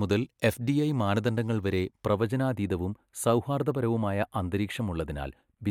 മുതൽ എഫ്ഡിഐ മാനദണ്ഡങ്ങൾ വരെ പ്രവചനാതീതവും സൗഹാർദ്ദപരവുമായ അന്തരീക്ഷം ഉള്ളതിനാൽ